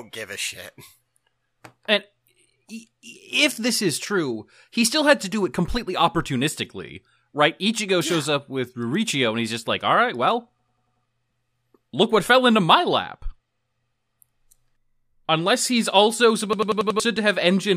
give a shit." And if this is true, he still had to do it completely opportunistically, right? Ichigo shows yeah. up with Rurichiyo, and he's just like, all right, well, look what fell into my lap. Unless he's also supposed understood to have